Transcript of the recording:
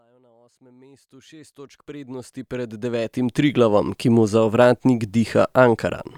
imajo na osmem mestu šest točk prednosti pred devetim Triglavom, ki mu za ovratnik diha Ankaran.